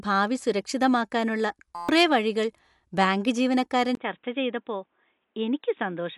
ഭാവി സുരക്ഷിതമാക്കാനുള്ള കുറെ വഴികൾ ബാങ്ക് ജീവനക്കാരൻ ചർച്ച ചെയ്തപ്പോ എനിക്ക് സന്തോഷായി.